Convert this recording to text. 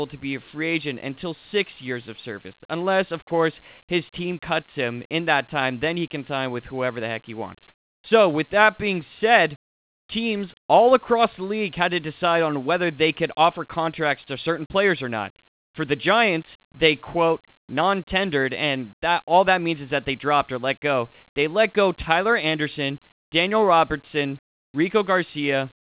to be a free agent until six years of service, unless, of course, his team cuts him in that time. Then he can sign with whoever the heck he wants. So, with that being said, teams all across the league had to decide on whether they could offer contracts to certain players or not. For the Giants, they quote, non-tendered, and that all that means is that they dropped or let go. They let go Tyler Anderson, Daniel Robertson, Rico Garcia,